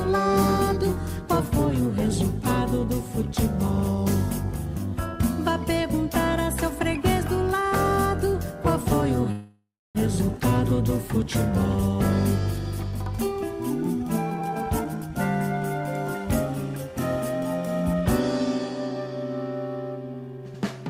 foi o resultado do futebol.